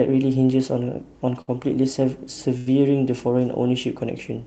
that really hinges on A on completely severing the foreign ownership connection